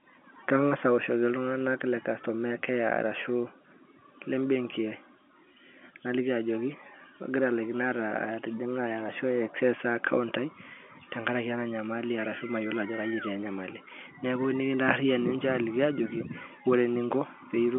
Kang'as aoshoki iltung'anak le customer care arashu lebenki ajoki atalaikine ai access accountcs] ai tenkaraki ena nyamali ashu mayilo entii enyamall, neeku nikitaarriyian ninche aliki aajokiore eninnko pee itum